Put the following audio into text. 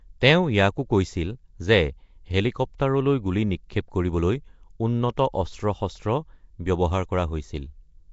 তেওঁ ইয়াকো কৈছিল যে হেলিকপ্টাৰলৈ গুলি নিক্ষেপ কৰিবলৈ উন্নত অস্ত্ৰ-শস্ত্ৰ ব্যৱহাৰ কৰা হৈছিল ।